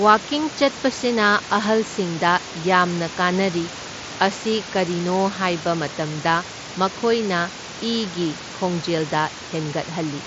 ꯋꯥꯀꯤꯡ ꯆꯠꯄꯁꯤꯅ ꯑꯍꯜꯁꯤꯡꯗ ꯌꯥꯝꯅ ꯀꯥꯟꯅꯔꯤ ꯑꯁꯤ ꯀꯩꯔꯤꯅꯣ ꯍꯥꯏꯕ ꯃꯇꯝꯗ ꯃꯈꯣꯢꯅ ꯏꯒꯤ ꯈꯣꯡꯖꯦꯜꯗ ꯍꯦꯟꯒꯠꯍꯜꯂꯤ꯫